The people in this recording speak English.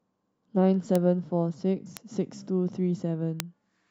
nine seven four six six two three seven